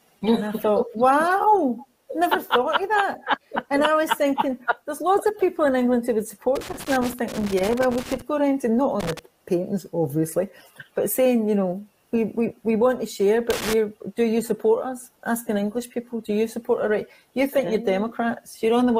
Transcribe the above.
And I thought, wow, Never thought of that. And I was thinking, there's loads of people in England who would support this. And I was thinking, yeah, well, we could go around to not on the paintings, obviously, but saying, you know, we, we, we want to share, but we do you support us? Asking English people, do you support our right? You think you're Democrats, you're on the